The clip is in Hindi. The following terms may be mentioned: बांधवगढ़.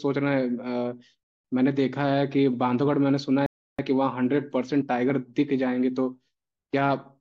सोच रहे हैं अ, मैंने देखा है कि बांधवगढ़ मैंने सुना है कि वहाँ हंड्रेड परसेंट टाइगर दिख जाएंगे तो क्या आप,